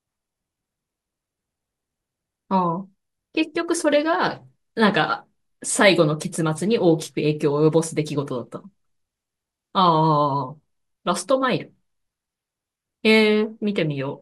ああ。結局それが、なんか、最後の結末に大きく影響を及ぼす出来事だった。ああ、ラストマイル。ええ、見てみよ